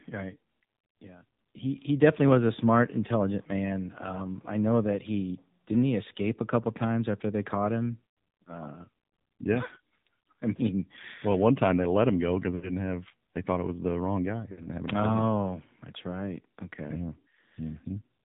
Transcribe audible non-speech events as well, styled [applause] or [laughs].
Right. Yeah. He he definitely was a smart, intelligent man. Um, I know that he didn't he escape a couple times after they caught him. Uh, yeah. [laughs] I mean, well, one time they let him go because have. They thought it was the wrong guy. didn't have enough. Oh, that's right. Okay. Yeah. Mm-hmm.